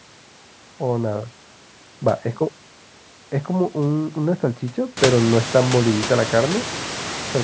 o nada? Va, es, co- es como un- una salchicha, pero no es tan molidita la carne, se